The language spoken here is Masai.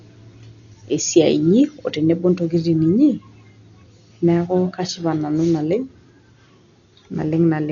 esiai inyi tenebo ontokitin inyi niaku kashipa nanu naleng naleng.